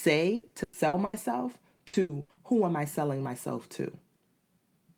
say to sell myself to who am I selling myself to?